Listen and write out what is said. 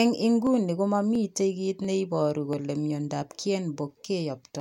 En inguni komomiten kiit neboru kole myondab Kienbock kiy0ptoi